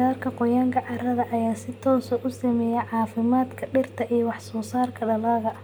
Heerarka qoyaanka carrada ayaa si toos ah u saameeya caafimaadka dhirta iyo wax-soo-saarka dalagga.